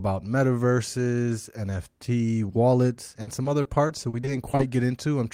about metaverses, NFT wallets, and some other parts that we didn't quite get into. I'm